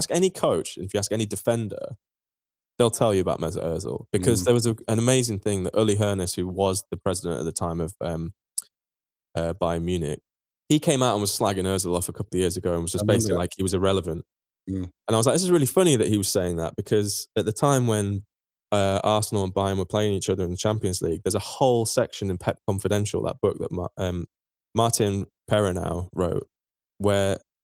ask any coach, if you ask any defender, they'll tell you about Mesut Ozil because mm. there was a, an amazing thing that Uli Hoeness, who was the president at the time of um, uh, Bayern Munich, he came out and was slagging Ozil off a couple of years ago and was just basically that. like he was irrelevant. Mm. And I was like, this is really funny that he was saying that because at the time when uh, Arsenal and Bayern were playing each other in the Champions League, there's a whole section in Pep Confidential, that book that um, Martí Perarnau wrote, where